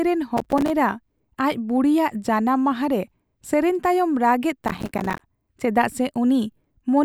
ᱨᱮᱱ ᱦᱚᱯᱚᱱ ᱮᱨᱟ ᱟᱡ ᱵᱩᱰᱤᱭᱟᱜ ᱡᱟᱱᱟᱢ ᱢᱟᱦᱟ ᱨᱮ ᱥᱮᱨᱮᱧ ᱛᱟᱭᱚᱢ ᱨᱟᱜᱼᱮᱫ ᱛᱟᱦᱮᱸ ᱠᱟᱱᱟ ᱪᱮᱫᱟᱜ ᱥᱮ ᱩᱱᱤ ᱢᱚᱱᱮ